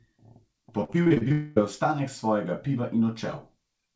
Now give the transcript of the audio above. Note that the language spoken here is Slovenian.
Popil je bil preostanek svojega piva in odšel.